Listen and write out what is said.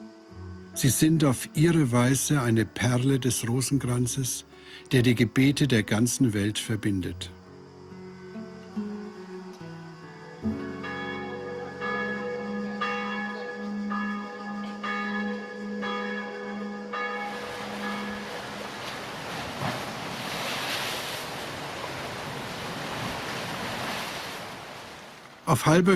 Sie sind auf ihre Weise eine Perle des Rosenkranzes, der die Gebete der ganzen Welt verbindet. Auf halber